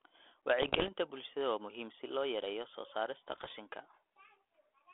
Wacyigelinta bulshada waa muhiim si loo yareeyo soo saarista qashinka.